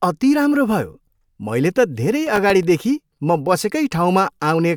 अति राम्रो भयो! मैले त धेरै अगाडिदेखि म बसेकै ठाउँमा आउने